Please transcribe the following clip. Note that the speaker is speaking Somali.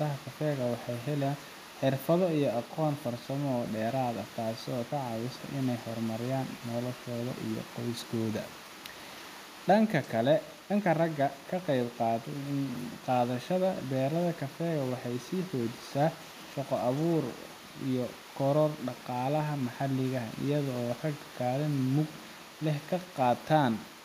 kafeega waxay helaan xirfado iyo aqoon farsamo oo dheeraad ah taasoo ka caawisa inay horumariyaan noloshooda iyo tan qoyska. dhanka ragga, ka qayb qaadashada beerashada kafeega waxay sii xoojisaa shaqo-abuurka iyo kororka dhaqaalaha maxalliga ah, iyadoo ragga kaalin mug leh ka qaataan